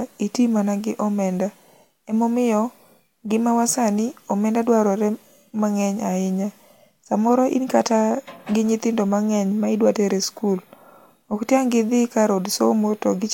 iti mana gi omenda, omomiyo e ngimawa sani omenda dwarore mang'eny ahinya. Samoro in kata gi nyithindo mang'eny ma idwa tere e skul, ok tiang' gidhi e od somo to gichak